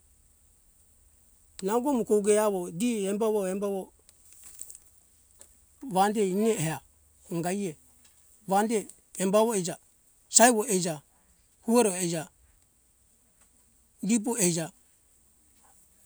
Nagum koge awo di embawo embawo wande e nihea angaie wande embawo eija saiwo eija huwera eija gibo eija